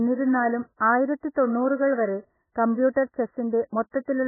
എന്നിരുന്നാലും, ആയിരത്തിത്തൊണ്ണൂറുകൾ വരെ കമ്പ്യൂട്ടർ ചെസിന്റെ മൊത്തത്തിലുള്ള